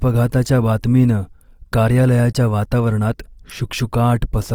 अपघाताच्या बातमीनं कार्यालयाच्या वातावरणात शुकशुकाट